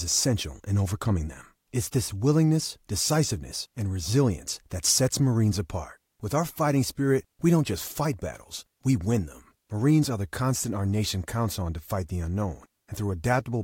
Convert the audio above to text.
essential in overcoming them. It's this willingness, decisiveness, and resilience that sets Marines apart. With our fighting spirit, we don't just fight battles, we win them. Marines are the constant our nation counts on to fight the unknown. And through adaptable